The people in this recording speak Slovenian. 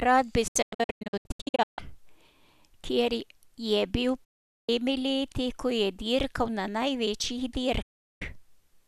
Rad bi se vrnil tja, kjer je bil tremi leti, ko je dirkal na največjih dirkah.